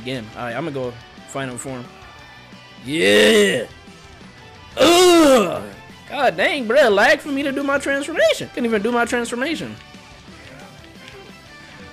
All right, I'm gonna go final form. Yeah. Ugh. God dang, bro. Lag for me to do my transformation. can not even do my transformation.